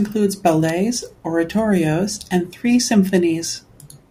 includes ballets, oratorios and three symphonies.